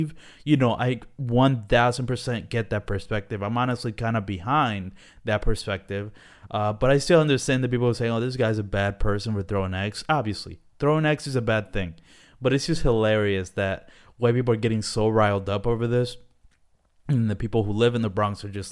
You know, I 1000% get that perspective. I'm honestly kind of behind that perspective. Uh, but I still understand that people are saying, oh, this guy's a bad person for throwing eggs." Obviously, throwing eggs is a bad thing. But it's just hilarious that white people are getting so riled up over this. And the people who live in the Bronx are just